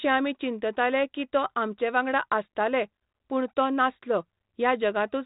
आमी चिंतताले की तो आमचे वांगडा आसताले पूण तो नासलो, ह्या जगांतूच